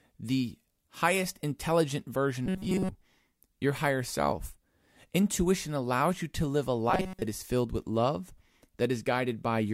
the highest intelligent version of you, your higher self Intuition allows you to live a life that is filled with love, that is guided by your